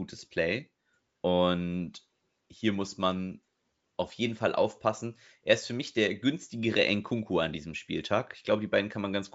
gutes Play. Und hier muss man auf jeden Fall aufpassen. Er ist für mich der günstigere Enkunku an diesem Spieltag. Ich glaube, die beiden kann man ganz